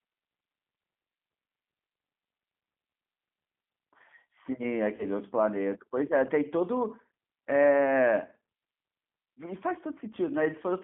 Sim, aquele outro planeta. Pois é, tem todo É, E faz todo sentido, né? Eles foram